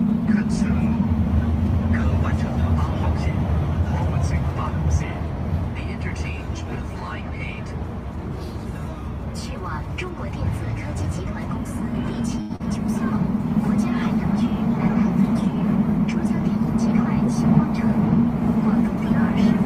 中国电子科技集团公司第七研究所，国家海洋局南海分局，珠江电影集团星光城，广东第二师范